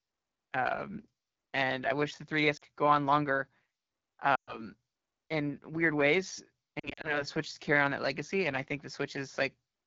Um, and I wish the 3DS could go on longer. Um, in weird ways. And yet, I know the Switch is carrying on that legacy, and I think the Switch is like